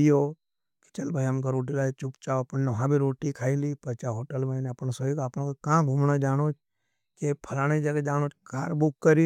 सामऽप चबभी हो जाना शुड़ें। कुछ बास और अगर तब संगर्सहरण कल, यहां क्योंकि वह रोटी करते हैं, बाज़ाठ कोई ढाना रति करों,